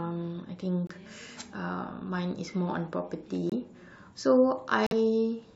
um I think uh mine is more on property so I